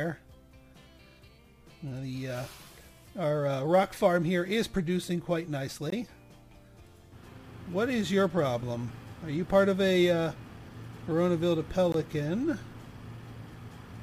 The, uh, our uh, rock farm here is producing quite nicely. What is your problem? Are you part of a uh, Veronaville to Pelican?